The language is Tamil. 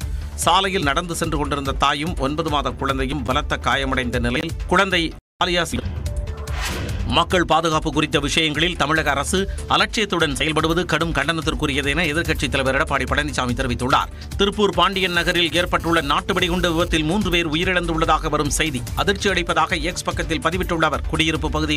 சாலையில் நடந்து சென்று கொண்டிருந்த தாயும் ஒன்பது மாத குழந்தையும் பலத்த காயமடைந்த நிலையில் குழந்தை ஆலியா மக்கள் பாதுகாப்பு குறித்த விஷயங்களில் தமிழக அரசு அலட்சியத்துடன் செயல்படுவது கடும் கண்டனத்திற்குரியது என எதிர்க்கட்சித் தலைவர் எடப்பாடி பழனிசாமி தெரிவித்துள்ளார் திருப்பூர் பாண்டியன் நகரில் ஏற்பட்டுள்ள நாட்டு வெடிகுண்டு விபத்தில் மூன்று பேர் உயிரிழந்துள்ளதாக வரும் செய்தி அதிர்ச்சி அளிப்பதாக எக்ஸ் பக்கத்தில் பதிவிட்டுள்ள அவர் குடியிருப்பு பகுதியில்